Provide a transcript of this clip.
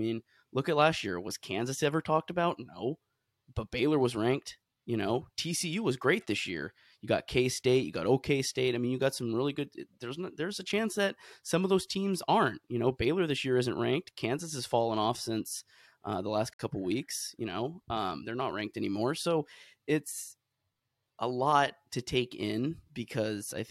mean, look at last year. Was Kansas ever talked about? No. But Baylor was ranked, you know. TCU was great this year. You got K-State, you got OK State. I mean, you got some really good there's there's a chance that some of those teams aren't. You know, Baylor this year isn't ranked. Kansas has fallen off since uh, the last couple mm-hmm. weeks. You know, um, they're not ranked anymore, so it's a lot to take in because I